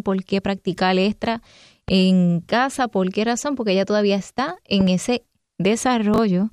por qué practicar extra en casa. ¿Por qué razón? Porque ella todavía está en ese desarrollo.